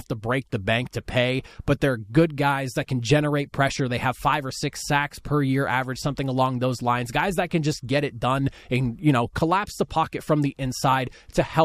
to break the bank to pay, but they're good guys that can generate pressure. They have five or six sacks per year average, something along those lines. Guys that can just get it done and, you know, collapse the pocket from the inside to help